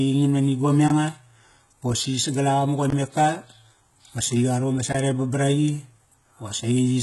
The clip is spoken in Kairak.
ying ngiam nani gomenga ba qosi sagal ak ama gomeka, nak si qa ru ama sarebam braqi, ba qosaqi yi